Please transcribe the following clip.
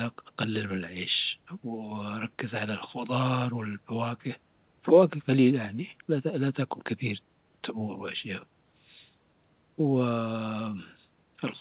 قلل من العيش وركز على الخضار والفواكه. والفواكه قليل يعني، لا تاكل كثير تمورواشيا. والخضار